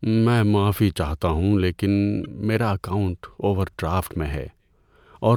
میں معافی چاہتا ہوں لیکن میرا اکاؤنٹ اوور ڈرافٹ میں ہے اور